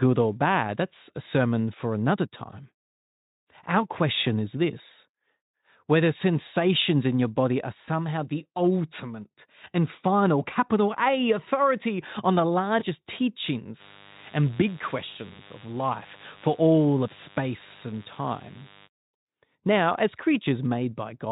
good or bad. That's a sermon for another time. Our question is this whether sensations in your body are somehow the ultimate and final capital A authority on the largest teachings and big questions of life for all of space and time. Now, as creatures made by God,